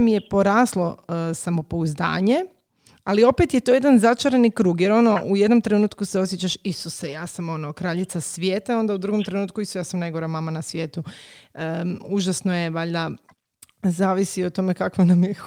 mi je poraslo e, samopouzdanje, ali opet je to jedan začarani krug, jer ono u jednom trenutku se osjećaš Isuse, ja sam ono kraljica svijeta, onda u drugom trenutku Isuse, ja sam najgora mama na svijetu. užasno je valjda zavisi o tome kakav nam je